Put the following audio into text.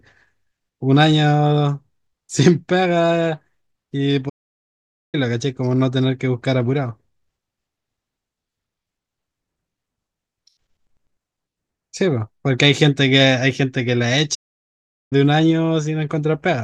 un año sin pega y poder tranquilo, ¿cachai? Como no tener que buscar apurado. Sí, po, porque hay gente que hay gente que la echan de un año sin encontrar pega.